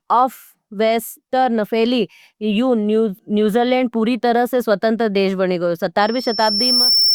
Of Westphalia यू निदरलेंड पूरी तरह से स्वतंत्र देश बनी गयो। सत्रहवी शताब्दी में